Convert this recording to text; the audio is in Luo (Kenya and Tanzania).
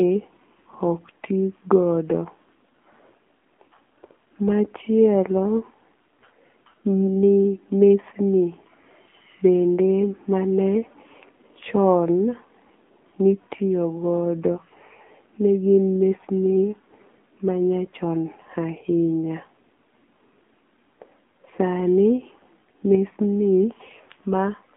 ok ti godo. Machielo ni mesni bende mane chon nitiyo godo negin mesni manyachon ahinya. Sani mesni ma